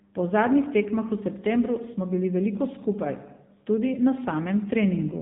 Po zadnjih tekmah v septembru smo bili veliko skupaj, tudi na samem treningu.